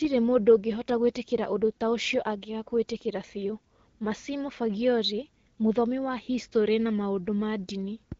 "Gũtirĩ mũndũ ũngĩhota gwĩtĩkĩra ũndũ ta ũcio angĩaga kũwĩtĩkĩra biũ". - Massimo Faggioli, mũthomi wa historĩ na maũndũ ma ndini.